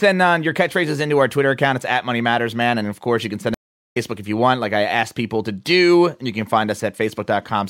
send on uh, your catchphrases into our Twitter account. It's at Money Matters Man. And of course, you can send Facebook if you want, like I asked people to do. And you can find us at facebook.com